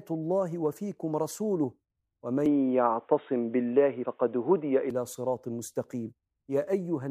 الله وفيكم رسوله ومن يعتصم بالله فقد هدي الى صراط مستقيم يا ايها